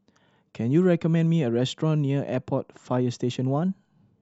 can you recommend me a restaurant near Airport Fire Station One